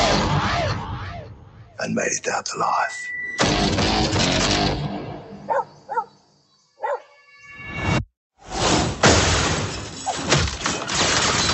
and made it out alive.